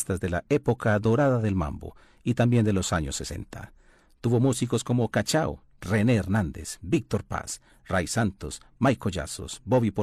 de la época dorada del mambo y también de los años 60. Tuvo músicos como Cachao, René Hernández, Víctor Paz, Ray Santos, Mike Collazos, Bobby